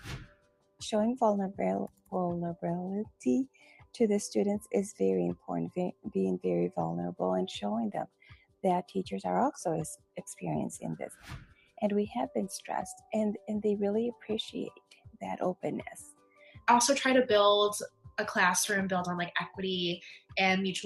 showing vulnerability to the students is very important, being very vulnerable and showing them that teachers are also experiencing this. And we have been stressed, and, and they really appreciate that openness. I also try to build a classroom built on like equity and mutual